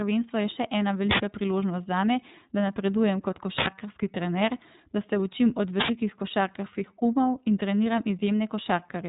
prvenstvo je še ena velika priložnost zame, da napredujem kot košarkarski trener, da se učim od velikih košarkarskih umov in treniram izjemne košarkarje.